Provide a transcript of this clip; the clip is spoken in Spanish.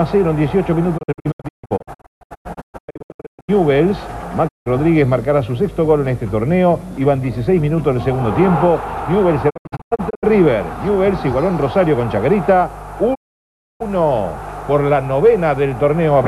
a 0 en 18 minutos del primer tiempo. Va a igualar Newells. Maxi Rodríguez marcará su sexto gol en este torneo. Iban 16 minutos del segundo tiempo. Newells será visitante de River. Newells igualó en Rosario con Chacarita 1 1 por la novena del torneo